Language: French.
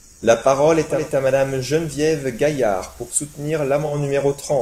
La parole est à Madame Geneviève Gaillard, pour soutenir l’amendement numéro trente.